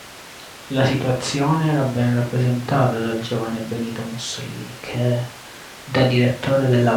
La situazione era ben rappresentata dal giovane Benito Mussolini che, da direttore